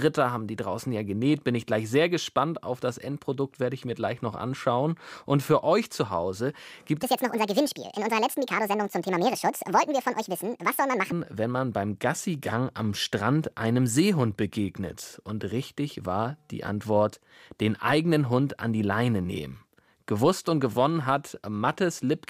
Britta haben die draußen ja genäht. Bin ich gleich sehr gespannt auf das Endprodukt, werde ich mir gleich noch anschauen. Und für euch zu Hause gibt es jetzt noch unser Gewinnspiel. In unserer letzten Mikado-Sendung zum Thema Meeresschutz wollten wir von euch wissen, was soll man machen, wenn man beim Gassigang am Strand einem Seehund begegnet? Und richtig war die Antwort, den eigenen Hund an die Leine nehmen. Gewusst und gewonnen hat Mattes Lipke,